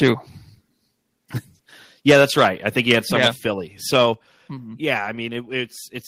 too. yeah, that's right. I think he had some yeah. Philly. So, mm-hmm. yeah, I mean, it, it's it's